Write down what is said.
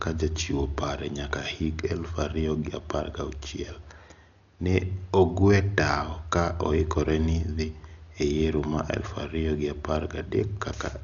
jachiwo pare nyaka hik eluf ario gi apar gachiel. Ne ogwe toa ka oikore ne dhi e yiero ma eluf ario gi apar gadek kaka